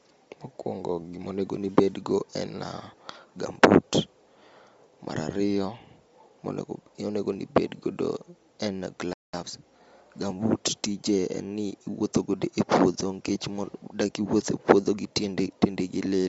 Mokuongo gima onego ni bedgo en gambut, mar ariyo monego ni ibed godo en glavs. Gambut tije en ni iwuotho godo e puodho. Nikech mond dak iwuoth e puodho gi tiendeni lilo,